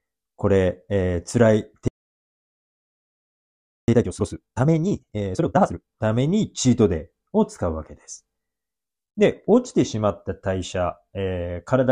これ、えー、辛い停滞期を過ごすために、えー、それを打破するためにチートデーを使うわけです。で、落ちてしまった代謝、えー、体